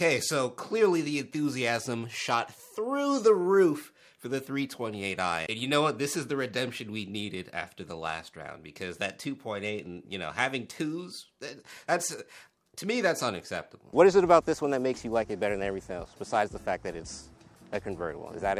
so clearly the enthusiasm shot through the roof for the 328i. And you know what? This is the redemption we needed after the last round because that 2.8 and, you know, having twos, that, that's, to me, that's unacceptable. What is it about this one that makes you like it better than everything else besides the fact that it's a convertible. Is that